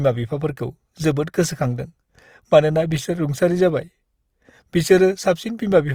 बिमा-बिफाफोरखौ जोबोद गोसोखांदों मानोना बिसोर रुंसारि जाबाय। बिसोरो साबसिन